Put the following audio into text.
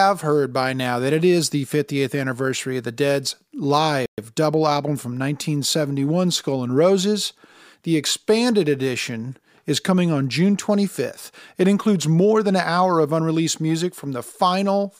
have heard by now that it is the 50th anniversary of the Dead's live double album from 1971, Skull and Roses. The expanded edition is coming on June 25th. It includes more than an hour of unreleased music from the final